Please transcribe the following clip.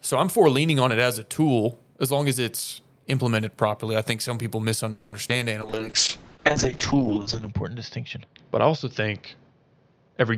So I'm for leaning on it as a tool as long as it's implemented properly. I think some people misunderstand analytics. As a tool is an important distinction. But I also think every